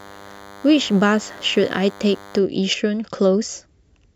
which bus should I take to Yishun Close